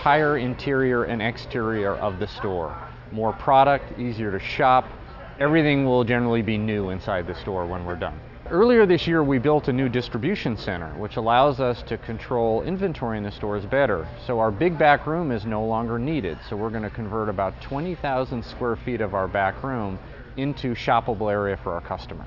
entire interior and exterior of the store. More product, easier to shop, Everything will generally be new inside the store when we're done. Earlier this year, we built a new distribution center, which allows us to control inventory in the stores better. So our big back room is no longer needed. So we're going to convert about 20,000 square feet of our back room into shoppable area for our customers.